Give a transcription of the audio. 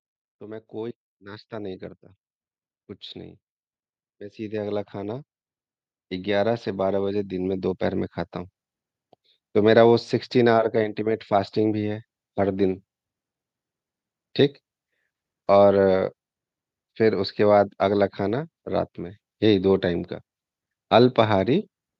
तो मैं कोई नाश्ता नहीं करता कुछ नहीं मैं सीधे अगला खाना ग्यारह से बारह बजे दिन में दोपहर में खाता हूँ तो मेरा वो सिक्सटीन आवर का इंटीमेट फास्टिंग भी है हर दिन ठीक और अ, फिर उसके बाद अगला खाना रात में यही दो टाइम का अल्पाहारी